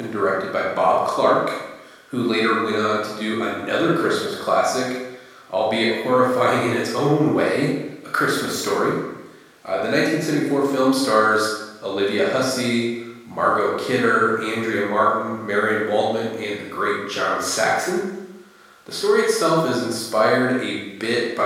and directed by Bob Clark, who later went on to do another Christmas classic, albeit horrifying in its own way, A Christmas Story. Uh, the 1974 film stars Olivia Hussey, Margot Kidder, Andrea Martin, Marian Waldman, and the great John Saxon. The story itself is inspired a bit by